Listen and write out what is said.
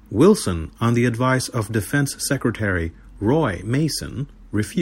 Wilson, on the advice of defence secretary Roy Mason, refused.